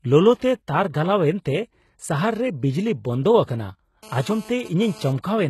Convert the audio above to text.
ᱞᱚᱞᱚᱛᱮ ᱛᱟᱨ ᱜᱚᱞᱟᱣ ᱮᱱᱛᱮ ᱥᱟᱦᱟᱨ ᱨᱮ ᱵᱤᱡᱽᱞᱤ ᱵᱚᱱᱫᱚ ᱟᱠᱟᱱᱟ ᱟᱧᱡᱚᱢᱛᱮ ᱤᱧᱤᱧ ᱪᱚᱢᱠᱟᱣ